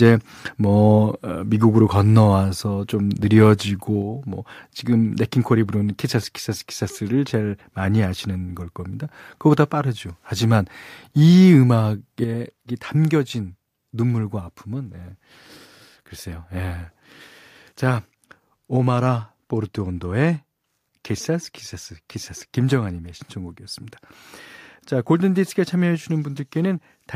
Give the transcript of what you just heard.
이제 뭐 어, 미국으로 건너와서 좀 느려지고 뭐 지금 네킹콜이 부르는 키사스 키사스 키사스를 제일 많이 아시는 걸 겁니다. 그보다 빠르죠. 하지만 이 음악에 담겨진 눈물과 아픔은 예. 글쎄요. 예. 자, 오마라 보르투온도의 키사스 키사스 키사스 김정아님의 신청곡이었습니다. 자, 골든 디스크에 참여해 주시는 분들께는